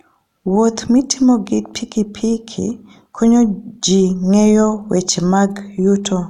Wuoth mitimo gi pikipiki konyo ji ng'eyo weche mag yuto.